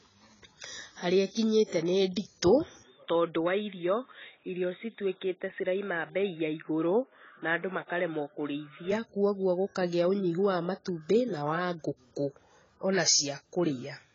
Harĩa ĩkinyĩte nĩ nditũ tondũ wa irio. Irio cituĩkĩte ciraima mbei ya igũrũ na andũ makaremwo kũrĩithia, koguo gũkagĩa ũnyihu wa matumbĩ na wa ngũkũ o na cia kũrĩa.